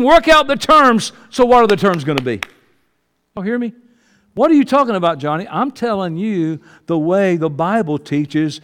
work out the terms. So, what are the terms going to be? Oh, hear me? What are you talking about, Johnny? I'm telling you the way the Bible teaches